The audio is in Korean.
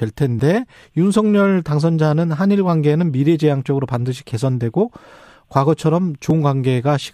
될 텐데 윤석열 당선자는 한일 관계는 미래지향적으로 반드시 개선되고 과거처럼 좋은 관계가